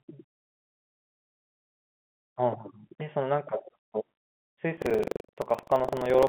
ー、うんえ、そのなんか、スイスとか他のそのヨーロッ